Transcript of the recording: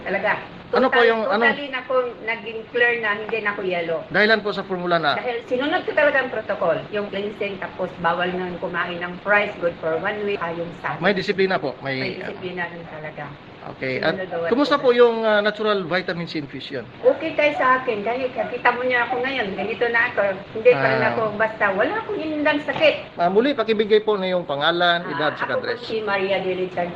talaga. Total, ano po yung ano? totally ano? na po naging clear na hindi na ako yellow. Dahilan po sa formula na? Dahil sinunod ko talaga ang protocol. Yung cleansing tapos bawal nun kumain ng fries, good for one week, saka yung sa. May disiplina po? May, may disiplina uh, lang talaga. Okay. At kumusta po yung ah, natural vitamin C infusion? Okay kay sa akin. Kaya kita mo niya ako ngayon. Ganito na ako. Hindi pa rin ah. ako basta. Wala akong inindang sakit. Ah, muli, pakibigay po na yung pangalan, ah, edad, sa saka ako address. si Maria de Richard